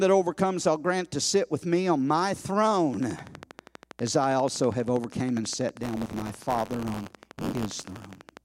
that overcomes, I'll grant to sit with me on my throne, as I also have overcame and sat down with my Father on his throne.